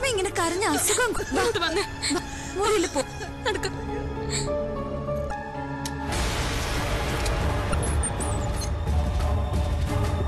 ഇങ്ങനെ കരഞ്ഞ അസുഖം മുറിയിൽ പോ